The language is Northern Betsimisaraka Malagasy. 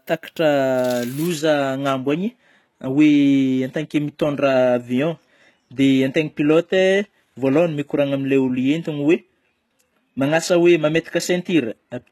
takatra loza agnambo aagny oe en tant que mitôndra avion, dia antegna piloty, vôalôhany mikoragna amin'ilay ôlô entigna oe manasa oe: mametaka ceinture apitaha